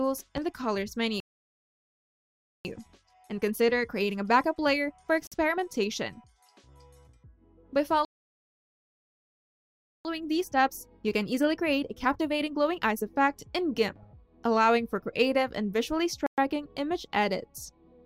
tools in the colors menu. And consider creating a backup layer for experimentation. By following these steps, you can easily create a captivating glowing eyes effect in GIMP, allowing for creative and visually striking image edits.